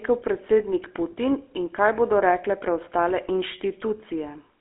rekel predsednik Putin in kaj bodo rekle preostale inštitucije.